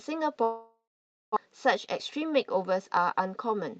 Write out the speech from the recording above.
Singapore such extreme makeovers are uncommon